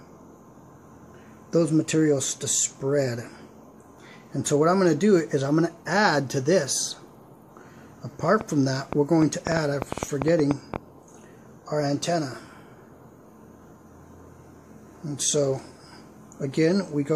those materials to spread. And so what I'm going to do is I'm going to add to this Apart from that, we're going to add, I was forgetting, our antenna. And so, again, we go